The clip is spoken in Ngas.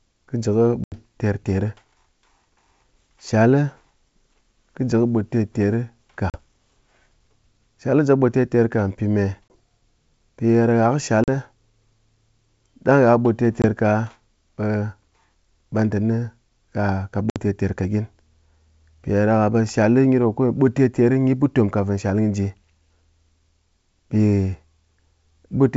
Kɨ ji kɨ terter shalle kɨ ji kɨ ɓut terter ka, shalle kɨ ji kɨ ɓut terter ka mpime mpi ye gha kɨ shalle ɗang gha kɨ ɓut terter ka ɓe man tɨné gha kat ɓut terter ka gyin mpiɗáɗaka ɓe, shalle nyi ɗo kunɨ ɓut terter nyi ɓutom kafin shalle nyi ji mpi ɓut